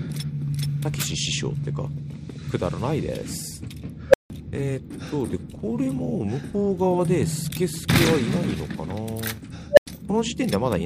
うたけし師匠ってかくだらないですえー、っとでこれも向こう側でスケスケはいないのかなこの時点ではまだい